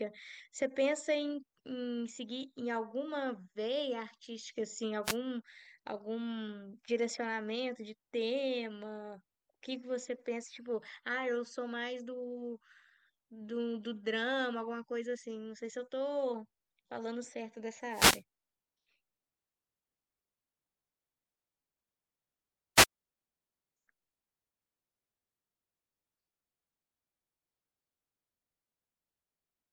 você pensa em, em seguir em alguma veia artística, assim, algum, algum direcionamento de tema? O que que você pensa, tipo, ah, eu sou mais do, do, do drama, alguma coisa assim. Não sei se eu tô falando certo dessa área.